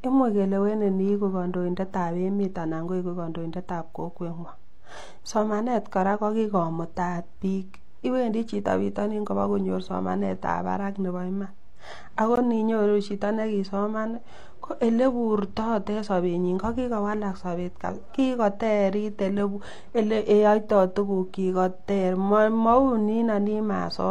Imuch kelewenin inyeigu kandoindetab emet anan ko kondoindetab kokwengwong. Somanet kora ko kigomut biik, wendi chito bitonin kobakonyor somanetab barak nebo iman. Ago ninyoru chito negisoman ko oleburto oten sobenyin, ko kigowalak sobet. Kigoterit oleyoito tugulyik koter. Maunino nin masoman.